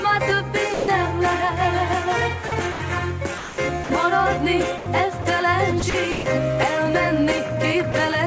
Maradni ez elmenni képtelenség,